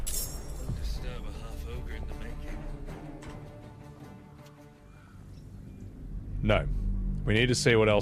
No. We need to see what